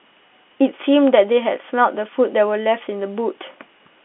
IT seemed that they had smelt the food that were left in the boot